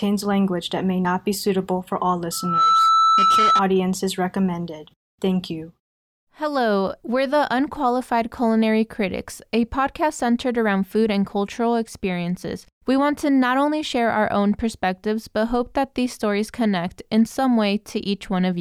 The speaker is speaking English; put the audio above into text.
contains language that may not be suitable for all listeners. Mature audience is recommended. Thank you. Hello, we're the Unqualified Culinary Critics, a podcast centered around food and cultural experiences. We want to not only share our own perspectives, but hope that these stories connect in some way to each one of